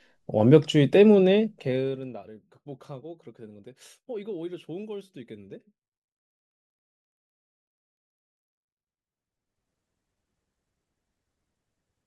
완벽주의 때문에 게으른 나를 극복하고 그렇게 되는 건데, 어, 이거 오히려 좋은 걸 수도 있겠는데?